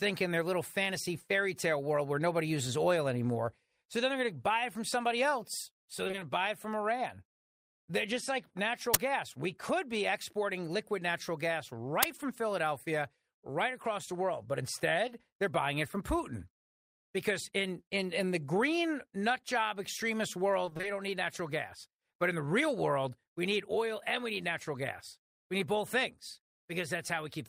think in their little fantasy fairy tale world where nobody uses oil anymore. So then they're going to buy it from somebody else. So they're going to buy it from Iran. They're just like natural gas. We could be exporting liquid natural gas right from Philadelphia right across the world, but instead they're buying it from Putin because in in in the green nut job extremist world, they don't need natural gas. But in the real world, we need oil and we need natural gas. We need both things because that's how we keep